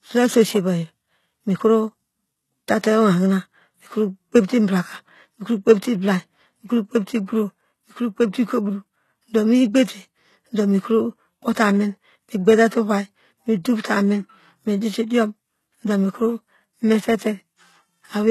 tre siyeva tute ohaina me kpete ibraka, kpete igbro, iirobro